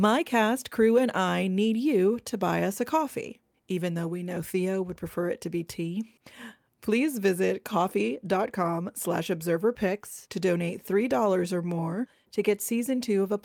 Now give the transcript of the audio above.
My cast, crew, and I need you to buy us a coffee, even though we know Theo would prefer it to be tea. Please visit ko-fi.com slash observerpicks to donate $3 or more to get season two of